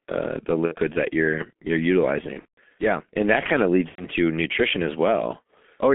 uh, the liquids that you're you're utilizing. Yeah, and that kind of leads into nutrition as well. Oh